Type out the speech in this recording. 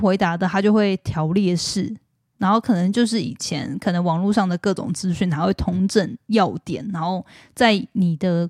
回答的，它就会条列式。然后可能就是以前可能网络上的各种资讯，它会通证要点，然后在你的